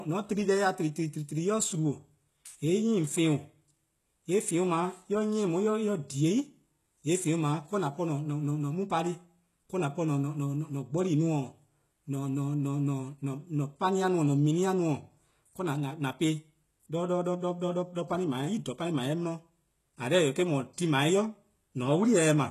on tli-ih deh-dih :tleee: :mor eh suma: :yee' en 'nyi :on :feon:, :yee' :feon: :dao' :mor en 'nyi on on :dhie: 'i, :yee' 'de :feon: :dao' bo 'de :an po :an-a mo-: pa-deh+, 'de :an po :an-a' gborplu+ 'i-:, :an-a' panni-a 'i-:, :mina+ 'i-:, 'de :an po-ih' 'de pani :klaba' :dao' 'di, :eh korn dhih eh 'wee', 'do 'ti :dao' 'i :yee' :on se 'wli-eh 'ble,